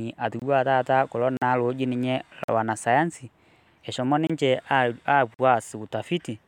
atiwua taata kulo naa loji ninye wanasayansi eshomo ninche apuo aas utafiti